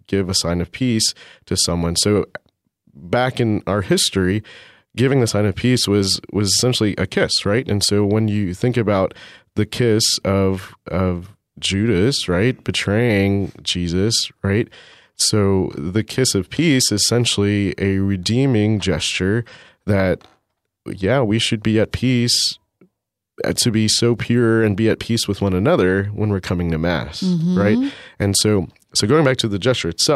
give a sign of peace to someone. So back in our history giving the sign of peace was was essentially a kiss, right? And so when you think about the kiss of of Judas, right, betraying Jesus, right? So the kiss of peace is essentially a redeeming gesture that yeah, we should be at peace uh, to be so pure and be at peace with one another when we're coming to mass, mm-hmm. right? And so so going back to the gesture itself,